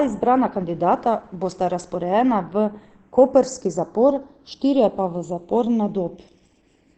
izbrana kandidata bosta razporejena v koprski zapor, štirje pa v zapor na Dob.